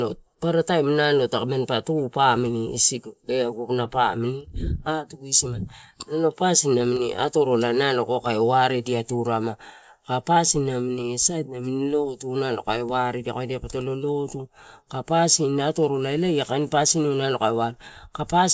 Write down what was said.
paparataim nalo taripa tu pamili isigu aguna pasin nami atorola nalo kaua kae waredia turarema pasin nami sait namini lotu kae waredia, patolo lotu aka pasin atorola elae kain pasiniua kae waredia